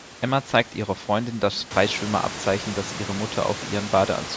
Emma zeigt ihrer Freundin das Freischwimmer-Abzeichen, das ihre Mutter auf ihren Badeanzug